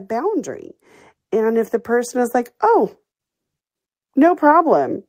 boundary. And if the person is like, oh, no problem.